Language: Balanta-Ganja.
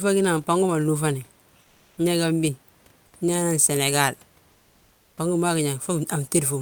giinda ma a gbango ma nlúuŧani, nyaa gambi, nyaa senegal, gbango gomigi nyaaw fo a fntédi fommu